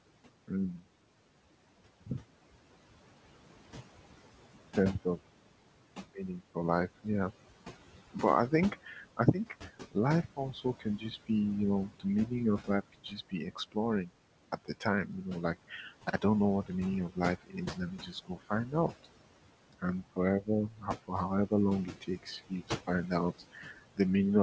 Mm. Sense of meaning for life. Yeah. But I think, I think life also can just be, you know, the meaning of life could just be exploring at the time, you know, like, I don't know what the meaning of life is. Let me just go find out. and forever, for however long it takes for you to find out the meaning of